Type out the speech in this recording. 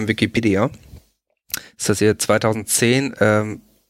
Wikipedia, ist, dass ihr 2010 ähm,